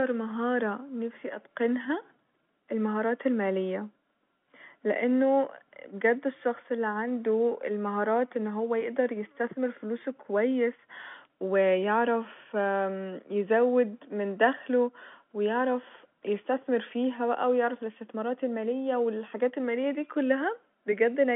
مهارة نفسي أتقنها ، المهارات المالية لإنه بجد الشخص اللي عنده المهارات إن هو يقدر يستثمر فلوسه كويس ويعرف يزود من دخله ويعرف يستثمر فيها بقى ويعرف الاستثمارات المالية والحاجات المالية دي كلها بجد